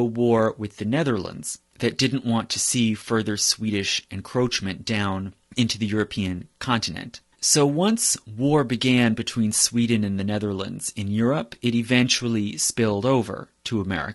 war with the Netherlands that didn't want to see further Swedish encroachment down into the European continent. So, once war began between Sweden and the Netherlands in Europe, it eventually spilled over to America.